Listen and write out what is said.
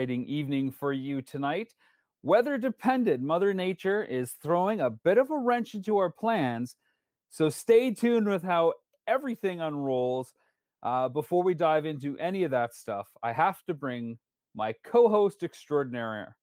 evening for you tonight. Weather dependent, Mother Nature is throwing a bit of a wrench into our plans, so stay tuned with how everything unrolls. Uh, before we dive into any of that stuff, I have to bring my co host extraordinaire